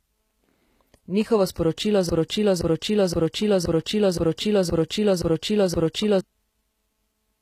Njihovo sporočilo